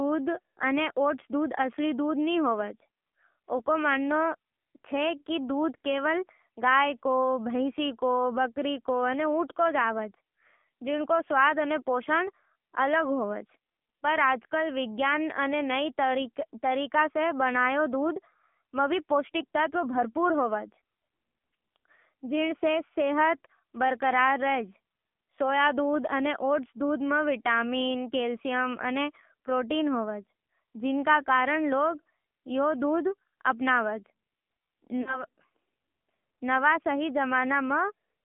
दूध अने ओट्स दूध असली दूध न होवे। उँका मानना है कि दूध केवल गाय, भैंस, बकरी या ऊँट से आवे, जिणको स्वाद अने पोषण अलग होवज। पर आजकल विज्ञान अने नए तरीका से बनावा दूध में पौष्टिक तत्व भरपूर होवे, जिण से सेहत बरकार रहे। सोय दूध अने ओट्स दूध में विटामिन, कैल्शियम अने प्रोटीन होवे, जिणके कारण लोग ई दूध अपनावज। नवा सही जमाना मं